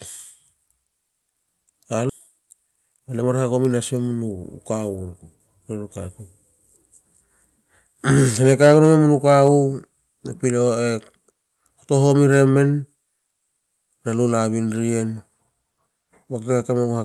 alue mar hagomin nasimenu kawu rke ale kagno memnu kawu kto homi remen nalu labin riyen bakte kaka mengu